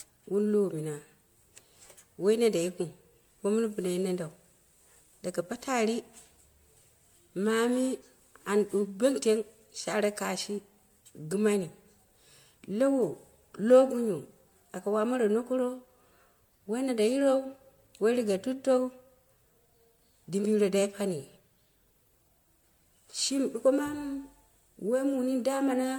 wun iwa muna woita nanda yikiu, woi mɨn bina yi nadau daga patari, maami a ɗug benteng share kashi gɨmani, low, low gunyo aka wa mor nukiro woi na nda yirou, woi riga dittou, dimbiyo dai pani shimi duko mamu woi mu nini damana